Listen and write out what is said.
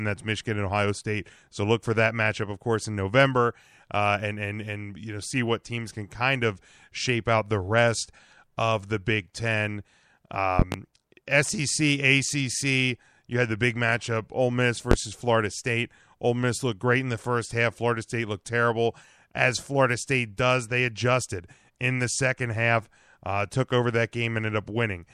that's Michigan and Ohio State. So look for that matchup, of course, in November, uh, and and and you know see what teams can kind of shape out the rest of the Big Ten, um, SEC, ACC. You had the big matchup, Ole Miss versus Florida State. Ole Miss looked great in the first half. Florida State looked terrible. As Florida State does, they adjusted in the second half, uh, took over that game, ended up winning.